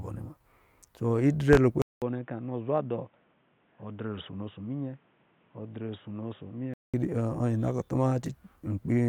rubɔ nnɛ muna, ididrɛ lukpɛ rubɔ̄ nnɛ kɔ̄ a nɔ zuzwa dɔ ɔ drɛ ruson ɔsɔ̄ minyɛ, ɔ drɛ kɔ̄ yi dɔ nakutuma